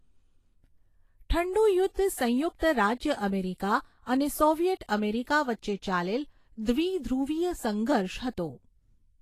ઠંડુ યુદ્ધ સંયુક્ત રાજ્ય અમેરિકા અને સોવિયેટ અમેરિકા વચ્ચે ચાલેલ દ્વિધ્રુવીય સંઘર્ષ હતો.